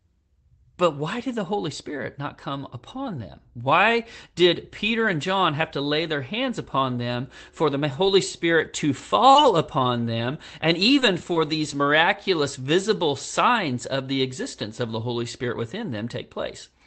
but why did the Holy Spirit not come upon them? Why did Peter and John have to lay their hands upon them for the Holy Spirit to fall upon them and even for these miraculous visible signs of the existence of the Holy Spirit within them take place?